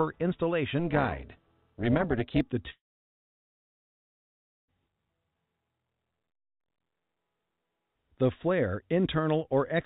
installation guide. Remember to keep the two The flare internal or